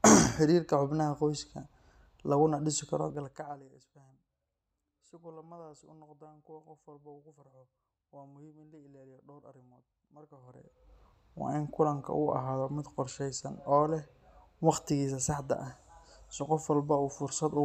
xiriirka xubnaha qoyska, laguna dhisi karo kalgacal iyo isfaham. Si kulamadaasi u noqdaan kuwo qof walba uu ku farxo, waa muhiim in la ilaaliyo dhowr arrimood. Marka hore, waa in kulanka uu ahaado mid qorshaysan oo leh waqtigiisa saxda ah, si qof walba uu fursad